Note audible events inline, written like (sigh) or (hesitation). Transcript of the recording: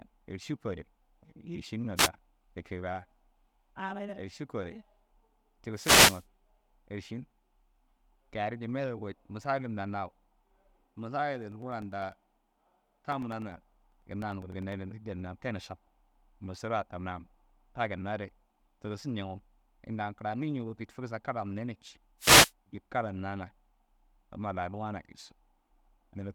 êrši koore êršiniŋa gal te kegaa (unintelligible) êrši koore tigisi ñeŋgo êršin kei ar jimena goyi mûsaagid daa nawu mûsaagidir ŋura ndaa ta mura naana ginna aŋ gur ere ginna didde hinna te na (hesitation) mosoro ai tamam ta a ginna re tigisi ñeeŋo inda aŋ karanii ñoo wêkid fursa kara mire na cii. Yim kara hinnaa na amma lau nuwa gii sûs nere